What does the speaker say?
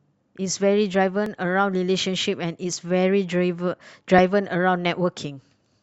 it's very driven around relationship and it's very driven around networking